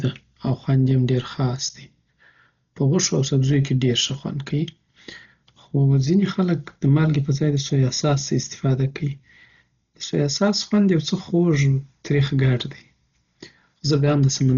ده او خوند یې هم ډېر خاص دی په غوښو او سبزیو کې ډېر ښه خوند کوی خو ځینې خلک د مالګی پر ځای د سویا ساس څخه استفاده کوی د سویا ساس خوند یو څه خوږ او تریخ ګډ وي. خو زه بیا هم د سمندر